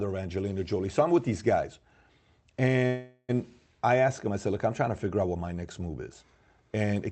of Angelina Jolie. So I'm with these guys. And I asked him, I said, look, I'm trying to figure out what my next move is. And it